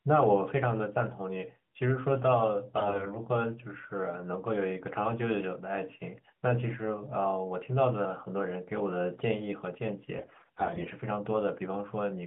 那我非常的赞同你。其实说到呃，如何就是能够有一个长长久久的爱情，那其实呃，我听到的很多人给我的建议和见解啊，也是非常多的。比方说，你